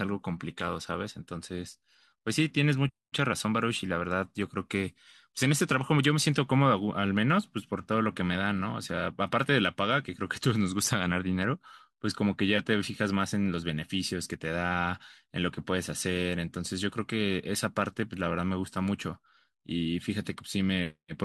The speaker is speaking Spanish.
algo complicado, ¿sabes? Entonces, pues sí, tienes mucha razón, Baruch, y la verdad yo creo que pues en este trabajo yo me siento cómodo agu- al menos pues por todo lo que me dan, ¿no? O sea, aparte de la paga, que creo que a todos nos gusta ganar dinero, pues como que ya te fijas más en los beneficios que te da, en lo que puedes hacer, entonces yo creo que esa parte pues la verdad me gusta mucho. Y fíjate que sí me, por